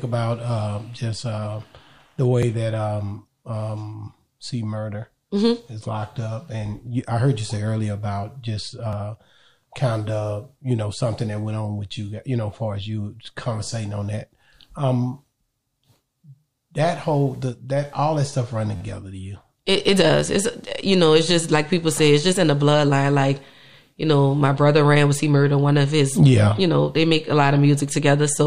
about um, just uh, the way that um, um, C-Murder mm-hmm. is locked up, and you, I heard you say earlier about just uh, kind of you know something that went on with you you know as far as you conversating on that um that whole the, that all that stuff run together to you it, it does it's you know it's just like people say it's just in the bloodline like you know my brother ran was he murdered one of his yeah you know they make a lot of music together so